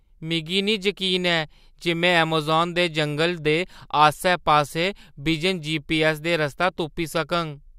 मिगी निं जकीन जे में ऐमज़ान दे जंगलै दे आस्सै-पास्सै बिजन जीपीऐस्स दे रस्ता तुप्पी सकङ।